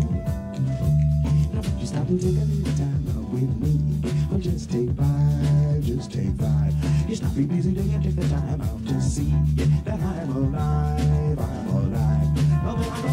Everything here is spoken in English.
will take any time up with me. i just take five, just take five. It's not be busy day and take the time out to see that I'm alive, I'm alive. Although I'm